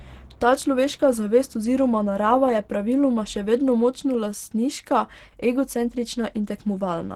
Ta človeška zavest oziroma narava je praviloma še vedno močno lastniška, egocentrična in tekmovalna.